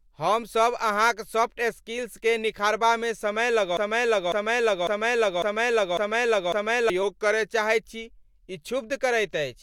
हमसभ अहाँक सॉफ्ट स्किल्सकेँ निखारबामे समय लगओलहुँ, प्रयोग करय चाहैत छी? ई क्षुब्ध करैत अछि।